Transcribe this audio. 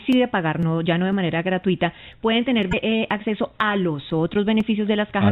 sí de pagar, no, ya no de manera gratuita, pueden tener eh, acceso a los otros beneficios de las cajas